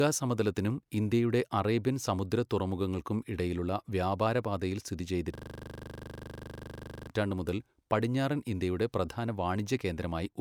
സമതലത്തിനും ഇന്ത്യയുടെ അറേബ്യൻ സമുദ്ര തുറമുഖങ്ങൾക്കും ഇടയിലുള്ള വ്യാപാരപാതയിൽ സ്ഥിതി ചെയ്തിരുന്ന നൂറ്റാണ്ട് മുതൽ പടിഞ്ഞാറൻ ഇന്ത്യയുടെ പ്രധാന വാണിജ്യ കേന്ദ്രമായി